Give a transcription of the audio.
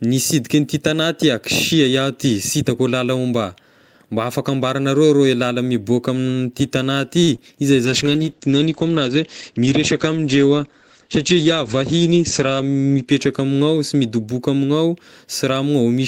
nisidika an'ity tagnà ty ah ki sia iahy ty sy hitako lala homba, mba afaka ambara nareo rô e lala mibôaka am'ity tagnà ity, izay zashy nagnit- naniko aminazy eh, miresaka amin-dreo ah satria iaho vahiny sy raha mipetraka amign'ny ao, sy midoboka amign'ny ao, sy raha amin'ny ao